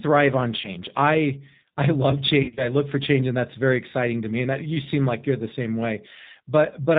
thrive on change. I I love change. I look for change, and that's very exciting to me. And I, you seem like you're the same way. But but